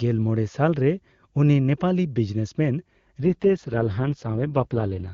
ᱜᱮᱞ ᱢᱚᱲᱮ ᱥᱟᱞ ᱨᱮ, ᱩᱱᱤ ᱱᱮᱯᱟᱞᱤ ᱵᱤᱡᱱᱮᱥᱢᱮᱱ ᱦᱤᱛᱮᱥ ᱨᱟᱞᱦᱟᱱ ᱥᱟᱣ ᱮ ᱵᱟᱯᱞᱟ ᱞᱮᱱᱟ